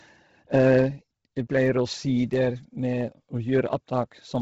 Jeg pleier å si det er med å gjøre opptak som